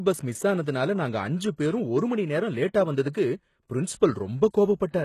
Bus miss ஆனதுனால நாங்க அஞ்சு பேரும் ஒரு மணி நேரம் லேட்டா வந்ததுக்கு பிரின்சிபால் ரொம்ப கோபப்பட்டார்.